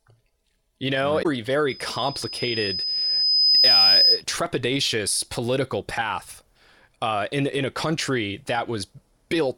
You know, mm. very very complicated, uh, trepidatious political path uh, in in a country that was built